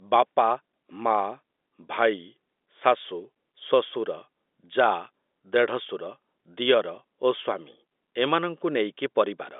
ବାପା, ମା', ଭାଇ, ଶାଶୁ, ଶ୍ୱଶୁର, ଯା', ଦେଢ଼ଶୁର, ଦିଅର ଓ ସ୍ୱାମୀ ଏମାନଙ୍କୁ ନେଇକି ପରିବାର ।